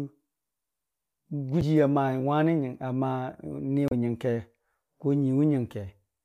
gujii ama n' ama niwʊ nyəngke nyuiiwʊ nəngke